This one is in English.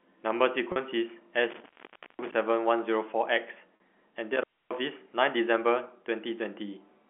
number sequence is S seven one zero four X and date is nine December twenty twenty